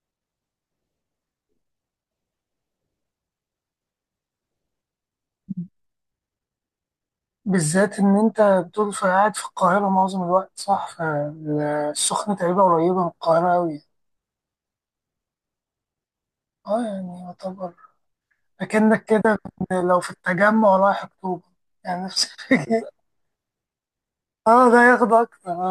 بالذات إن أنت بتقول في قاعد في القاهرة معظم الوقت صح فالسخنة تقريبا قريبة من القاهرة أوي أه يعني يعتبر أكنك كده لو في التجمع رايح أكتوبر يعني نفس الفكرة أه ده ياخد أكتر أه